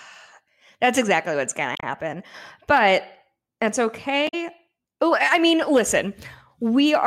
that's exactly what's going to happen. But that's okay. Oh, I mean, listen, we